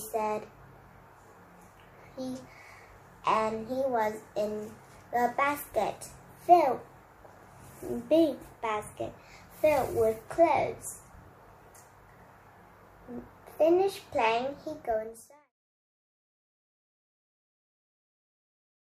said. He, and he was in the basket filled, big basket filled with clothes. Finished playing, he go inside to ask the question, Are you finished,